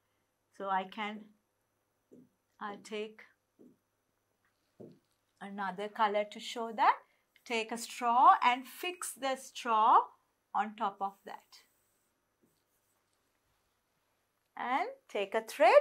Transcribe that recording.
So I can, I'll take another color to show that. Take a straw and fix the straw on top of that. And take a thread